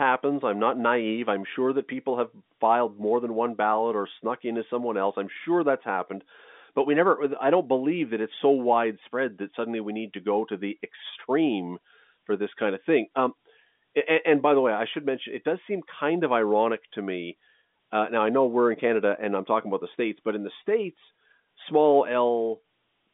happens. I'm not naive. I'm sure that people have filed more than one ballot or snuck into someone else. I'm sure that's happened. But we never, I don't believe that it's so widespread that suddenly we need to go to the extreme for this kind of thing. Um, and, and by the way, I should mention it does seem kind of ironic to me. Uh, now, I know we're in Canada and I'm talking about the States, but in the States, small L